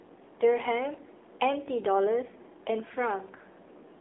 Dirham N T Dollars and Franc